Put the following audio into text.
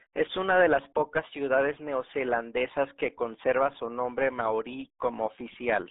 Es una de las pocas ciudades neozelandesas que conserva su nombre maorí como oficial.